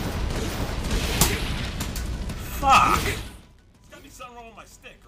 Fuck! There's gotta be something wrong with my stick,